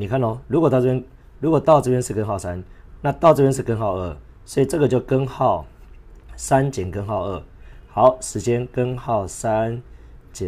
你看哦，如果到这边如果到这边是根号三，那到这边是根号二，所以这个就根号三减根号二。好，时间根号三减